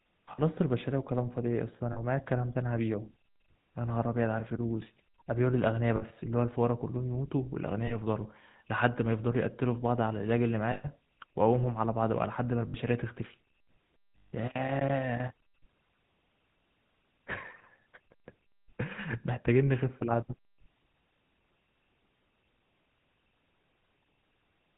خلصت البشريه وكلام فاضي إيه اصلا انا ومعايا الكلام ده انا هبيعه يا نهار ابيض على الفلوس ابيعه للاغنياء بس اللي هو الفقراء كلهم يموتوا والاغنياء يفضلوا لحد ما يفضلوا يقتلوا في بعض على العلاج اللي معايا واقومهم على بعض بقى لحد ما البشريه تختفي ياه محتاجين نخف في العدد